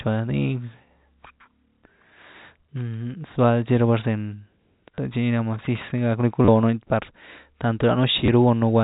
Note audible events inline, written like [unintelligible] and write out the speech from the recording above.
va, [unintelligible] [hesitation] zvál zy rabá rzeny zëh, tchi ni na maziz zy gacknu gycwloonu par tanto danëen xih ru gún nu